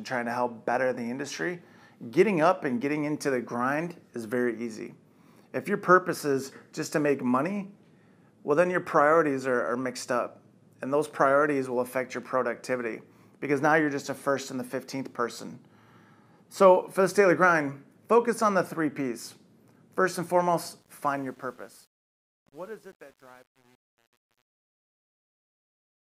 trying to help better the industry, getting up and getting into the grind is very easy. If your purpose is just to make money, well, then your priorities are, are mixed up. And those priorities will affect your productivity because now you're just a first and the 15th person. So for this daily grind, focus on the three P's. First and foremost, find your purpose. What is it that drives you each and every day to do what you do? If